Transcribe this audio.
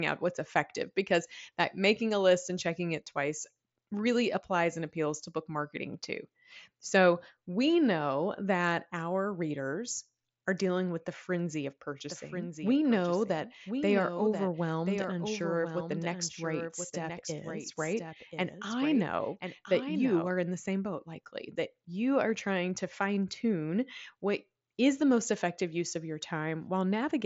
out what's effective because that making a list and checking it twice really applies and appeals to book marketing too. So, we know that our readers are dealing with the frenzy of purchasing. We know that they are overwhelmed and unsure of what the next right step is, right? And I know that you are in the same boat, likely, that you are trying to fine tune what is the most effective use of your time while navigating